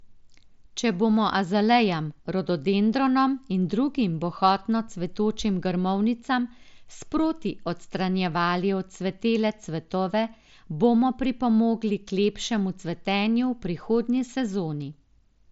Če bomo azalejam, rododendronom in drugim bohotno cvetočim grmovnicam sproti odstranjevali odcvetele cvetove, bomo pripomogli k lepšemu cvetenju v prihodnji sezoni.